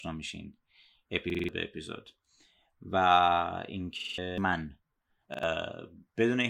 آشنا میشین اپیزود به اپیزود و اینکه من بدون